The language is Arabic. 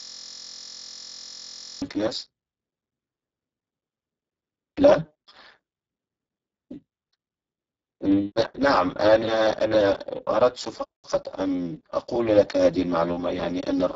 مكناس؟ لا ن- نعم أنا أنا أردت فقط أن أقول لك هذه المعلومة يعني أن